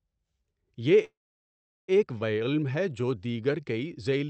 یہ ایک علم ہے جو دیگر کئی ذیلی